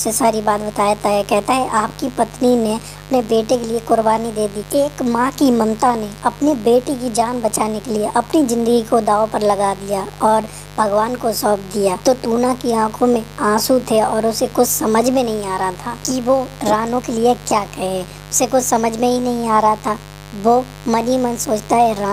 सारी बात बताता है कहता है आपकी पत्नी ने अपने बेटे के लिए कुर्बानी दे दी एक माँ की ममता ने अपने बेटे की जान बचाने के लिए अपनी जिंदगी को दाव पर लगा दिया और भगवान को सौंप दिया तो टूना की आंखों में आंसू थे और उसे कुछ समझ में नहीं आ रहा था कि वो रानों के लिए क्या कहे उसे कुछ समझ में ही नहीं आ आ रहा था वो मनी मन सोचता है